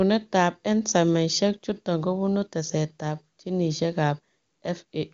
Reruneet ep ensaimisie chutok kobunuu teset ap ginisiek ap